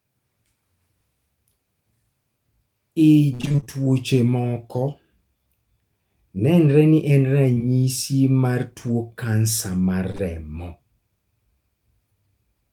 E jotuoche moko, nenre ni en ranyisi mar tuo kansa mar remo